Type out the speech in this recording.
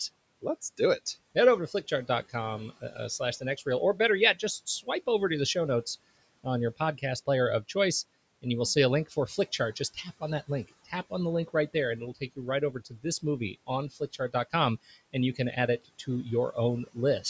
Let's do it. Head over to flickchart.com uh, uh, slash the next reel, or better yet, just swipe over to the show notes on your podcast player of choice, and you will see a link for Flickchart. Just tap on that link. Tap on the link right there, and it'll take you right over to this movie on flickchart.com, and you can add it to your own list.